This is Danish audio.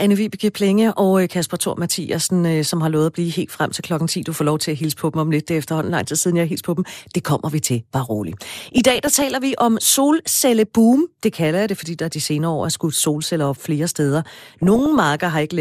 Anne Vibeke Plenge og øh, Kasper Thor Mathiasen, øh, som har lovet at blive helt frem til klokken 10. Du får lov til at hilse på dem om lidt. Det efterhånden lang tid siden, jeg har på dem. Det kommer vi til, bare roligt. I dag der taler vi om solcelleboom. Det kalder jeg det, fordi der de senere år er skudt solceller op flere steder. Nogle marker har ikke